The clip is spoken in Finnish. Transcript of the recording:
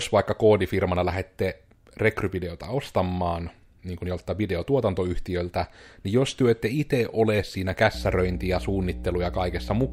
vaikka koodifirmana lähette rekryvideota ostamaan, niin kuin joltain videotuotantoyhtiöltä, niin jos työ ette itse ole siinä suunnittelu ja kaikessa